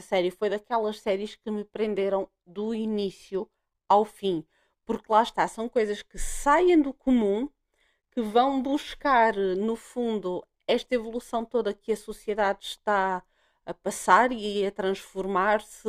série foi daquelas séries que me prenderam do início ao fim, porque lá está, são coisas que saem do comum que vão buscar, no fundo, esta evolução toda que a sociedade está a passar e a transformar-se,